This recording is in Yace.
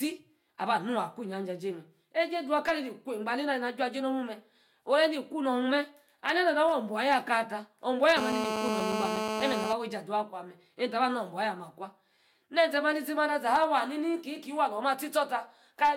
tie. na-ba anu. akwa. ījā-j̀ie īj̄a jīe meh. ej̄īe daw kane-ni kwo egba. alana aju jie omu meh ora aneni iku-nor meh. alema. nena awor. obuyaa akwa tah. obuyaa ameh. alení ikuno emeh na ba wey j́e adaw meh kpeem akwa neȝe. mali-iȝemada. iyie-haa. ní-kiē-kiiey waa. alor mah atie-tsor tah ka.